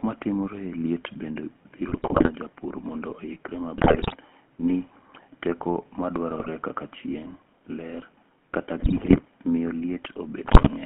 matimore e liet bende biro konyo japur mondo oikre maber ne teko madwarore kaka chieng', ler, kata gige miyo liet obed mang'eny.